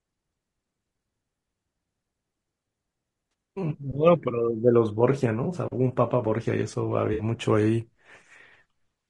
Bueno, pero de los Borgia, ¿no? O sea, hubo un Papa Borgia y eso había mucho ahí,